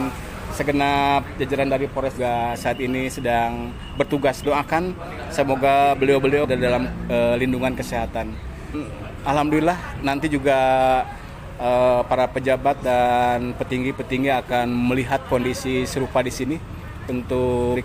segenap jajaran dari Polres juga saat ini sedang bertugas doakan semoga beliau-beliau ada dalam uh, lindungan kesehatan. alhamdulillah nanti juga uh, para pejabat dan petinggi-petinggi akan melihat kondisi serupa di sini untuk memberikan